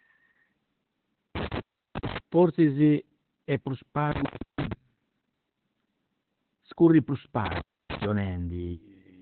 forzis est prus pagu, scurri prus pagu chistionendi,